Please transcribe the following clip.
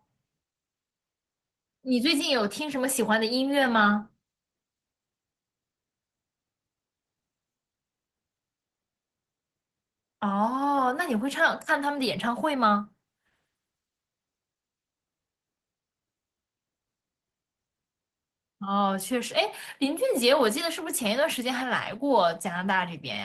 你最近有听什么喜欢的音乐吗？哦，那你会唱，看他们的演唱会吗？哦，确实，哎，林俊杰，我记得是不是前一段时间还来过加拿大这边